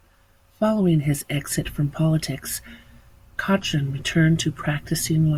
Following his exit from politics Cauchon returned to practicing